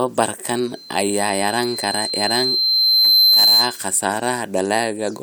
Tababarkan ayaa yarayn kara khasaaraha dalagga